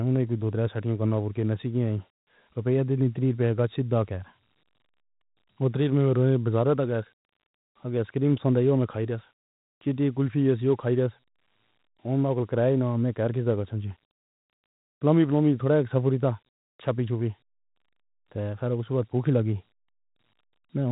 اُنہوں نے اُنہاں کوں تن پیسے دا سدھارتھ نگر۔ اُتّری بھارت وچ بزار تک دا کریم سنیہا کھائی۔ کُتّے کلفی کھائی۔ اُمید کرئے کہ چینی دا صورت چھپی چھپی سی۔ اُس دے بعد بھوک لگی۔